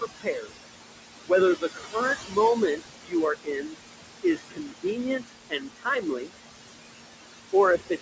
prepared, whether the current moment you are in is convenient and timely, or if it's